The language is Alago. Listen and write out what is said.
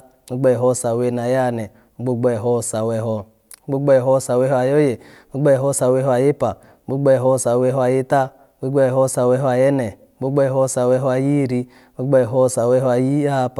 gbogbo eho sawene ayahane, gbogbo eho saweho, gbogbo eho saweho ayoye, gbogbo eho saweho ayepa, gbogbo eho saweho ayeta, gbogbo eho saweho ayene, gbogbo eho saweho ayihiri, gbogbo eho saweho ayi-ahapa.